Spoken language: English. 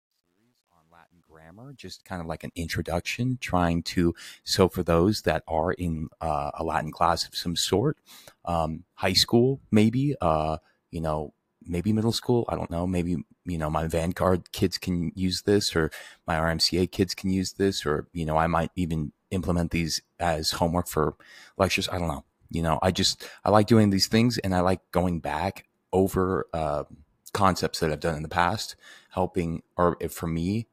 series on Latin grammar, just kind of like an introduction, trying to. So, for those that are in uh, a Latin class of some sort, um, high school maybe, uh, you know, maybe middle school, I don't know, maybe you know my Vanguard kids can use this, or my RMCA kids can use this, or you know, I might even implement these as homework for lectures. I don't know. You know, I just I like doing these things and I like going back over uh, concepts that I've done in the past, helping or for me